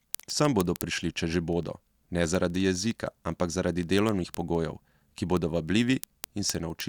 Sem bodo prišli, če že bodo, ne zaradi jezika, ampak zaradi delovnih pogojev, ki bodo vabljivi, in se naučili